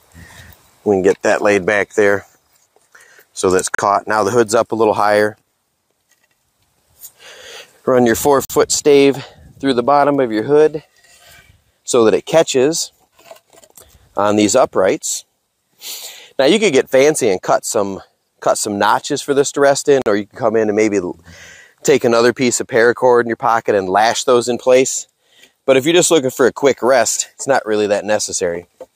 We can get that laid back there so that's caught. Now the hood's up a little higher. Run your four foot stave through the bottom of your hood so that it catches on these uprights. Now you could get fancy and cut some cut some notches for this to rest in, or you can come in and maybe take another piece of paracord in your pocket and lash those in place. But if you're just looking for a quick rest, it's not really that necessary.